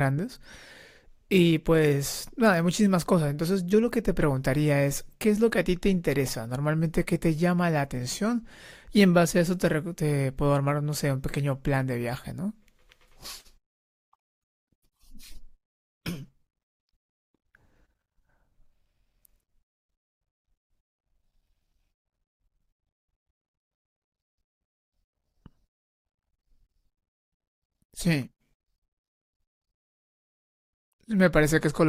grandes. Y pues nada, hay muchísimas cosas. Entonces yo lo que te preguntaría es, ¿qué es lo que a ti te interesa? Normalmente, ¿qué te llama la atención? Y en base a eso te, te puedo armar, no sé, un pequeño plan de viaje, ¿no? Sí, me parece que es Colombia